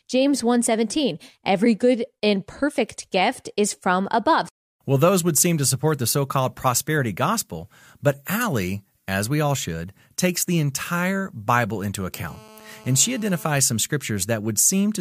James 1 17. Every good and perfect gift is from above. Well, those would seem to support the so called prosperity gospel, but Allie, as we all should, takes the entire Bible into account and she identifies some scriptures that would seem to